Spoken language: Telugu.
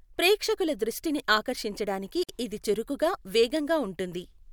ప్రేక్షకుల దృష్టిని ఆకర్షించడానికి ఇది చురుకుగా, వేగంగా ఉంటుంది.